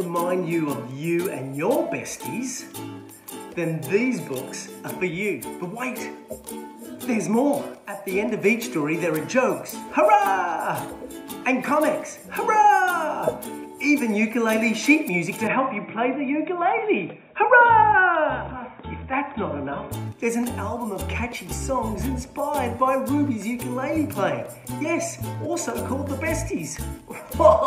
remind you of you and your besties, then these books are for you. But wait, there's more. At the end of each story, there are jokes. Hurrah! And comics. Hurrah! Even ukulele sheet music to help you play the ukulele. Hurrah! Plus, if that's not enough, there's an album of catchy songs inspired by Ruby's ukulele playing. Yes, also called The Besties. Whoa!